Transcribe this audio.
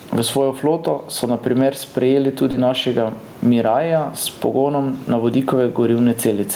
V svojo floto so na primer sprejeli tudi našega miraia s pogonom na vodikove gorivne celice.